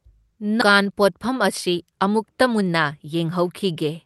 ꯗꯨꯀꯥꯟ ꯄꯣꯠꯐꯝ ꯑꯁꯤ ꯑꯃꯨꯛꯇ ꯃꯨꯟꯅ ꯌꯦꯡꯍꯧꯈꯤꯒꯦ꯫